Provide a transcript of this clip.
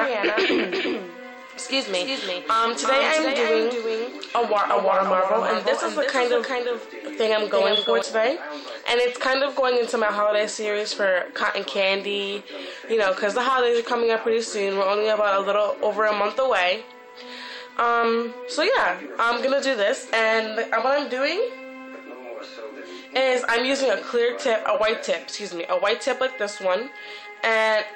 Brianna. Excuse me. Um, today I'm doing a, wa a water marvel, and this is the kind of thing I'm going for today. And it's kind of going into my holiday series for cotton candy, you know, because the holidays are coming up pretty soon. We're only about a little over a month away. Um, so yeah, I'm gonna do this, and what I'm doing is I'm using a clear tip, a white tip, excuse me, a white tip like this one, uh, and